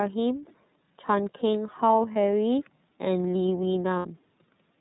Ibrahim Chan Keng Howe Harry and Lee Wee Nam